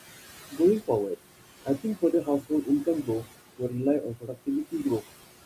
going forward I think further household income growth will rely on productivity growth